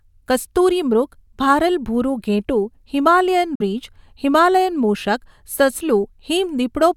કસ્તુરી મૃગ ભારલ ભુરું ઘેટું હિમાલયન રીંછ હિમાલયન મુષક સસલું હિમ દીપડો